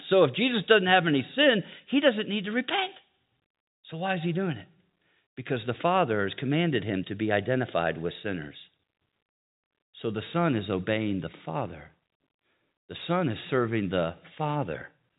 So if Jesus doesn't have any sin, he doesn't need to repent. So why is he doing it? Because the Father has commanded him to be identified with sinners. So the Son is obeying the Father. The Son is serving the Father.